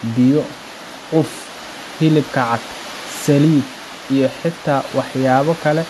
biyo, cuf hilibka cad, saliid, iyo xitaa waxyaabo kale